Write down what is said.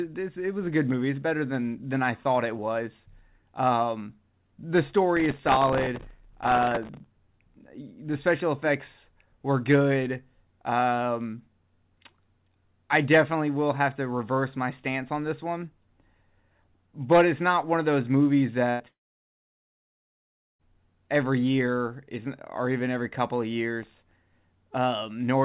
this it was a good movie. It's better than than I thought it was. Um, the story is solid. Uh, the special effects were good. Um, I definitely will have to reverse my stance on this one but it's not one of those movies that every year, isn't or even every couple of years. Um, nor